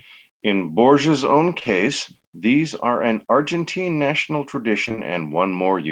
In Borges's own case, these are an Argentine national tradition and one more